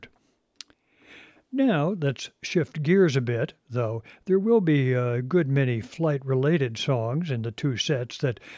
Now, let's shift gears a bit, though there will be a good many flight related songs in the two sets that